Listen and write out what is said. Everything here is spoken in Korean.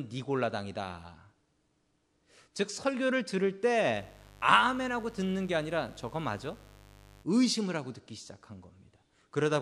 니골라당이다. 즉, 설교를 들을 때 아멘 하고 듣는 게 아니라 저거 맞아? 의심을 하고 듣기 시작한 겁니다. 그러다